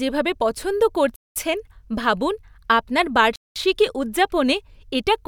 যেভাবে পছন্দ করছেন, ভাবুন আপনার বার্ষিকী উদযাপনে এটা